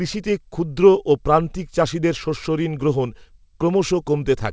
কৃষিতে ক্ষুদ্র ও প্রান্তিক চাষিদের শস্যঋণ গ্রহণ, ক্রমশ কমতে